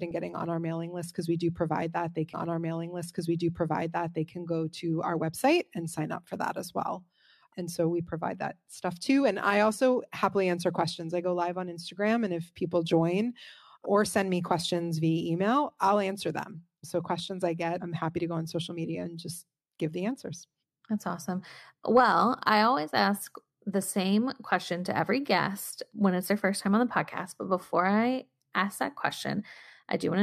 in getting on our mailing list, because we do provide that, they can go to our website and sign up for that as well. And so we provide that stuff too. And I also happily answer questions. I go live on Instagram, and if people join or send me questions via email, I'll answer them. So, questions I get, I'm happy to go on social media and just give the answers. That's awesome. Well, I always ask the same question to every guest when it's their first time on the podcast. But before I ask that question, I do want